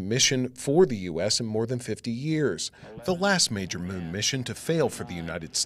mission for the U.S. in more than 50 years. The last major moon mission to fail for the United